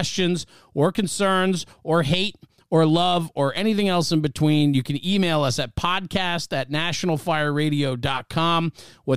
questions, or concerns, or hate or love or anything else in between, you can email us at podcast at nationalfireradio.com. What